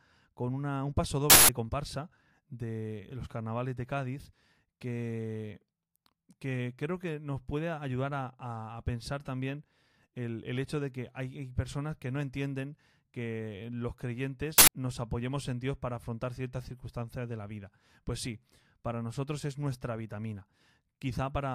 con un paso doble de comparsa de los carnavales de Cádiz que, que creo que nos puede ayudar a, pensar también el, hecho de que hay, personas que no entienden que los creyentes nos apoyemos en Dios para afrontar ciertas circunstancias de la vida. Pues sí, para nosotros es nuestra vitamina quizá para,